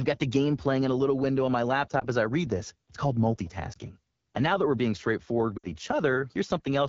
I've got the game playing in a little window on my laptop as I read this. It's called multitasking. And now that we're being straightforward with each other, here's something else